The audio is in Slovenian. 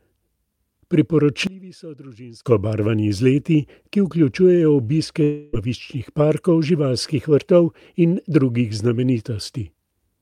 Priporočljivi so družinsko obarvani izleti, ki vključujejo obiske zabaviščnih parkov, živalskih vrtov in drugih znamenitosti.